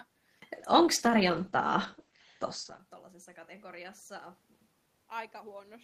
Onko tarjontaa tuossa tuollaisessa kategoriassa? Aika huonosti.